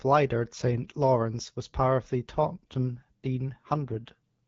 Lydeard Saint Lawrence was part of the Taunton Deane Hundred.